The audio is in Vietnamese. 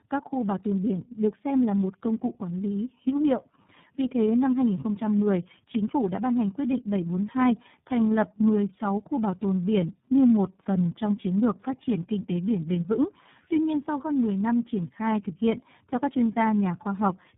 các khu bảo tồn biển được xem là một công cụ quản lý hữu hiệu. Vì thế, năm 2010, chính phủ đã ban hành quyết định 742 thành lập 16 khu bảo tồn biển như một phần trong chiến lược phát triển kinh tế biển bền vững. Tuy nhiên, sau hơn 10 năm triển khai thực hiện, theo các chuyên gia nhà khoa học